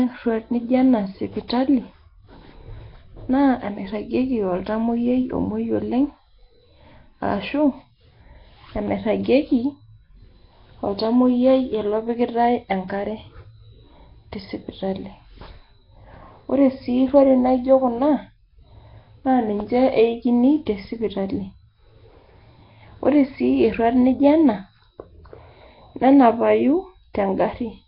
erruat nijo ena sipitali naa enairragieki oltamoyiai omuoi oleng ashu enairragieki oltamoyiai ele opikitae enkare tesipitali ore sii irruati naijo kuna naa ninche eikini te sipitali ore sii erruat nijo ena nenapayu tengarri